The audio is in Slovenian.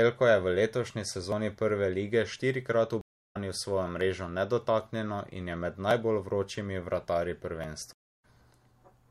Pelko je v letošnji sezoni Prve lige štirikrat ubranil svojo mrežo nedotaknjeno in je med najbolj vročimi vratarji prvenstva.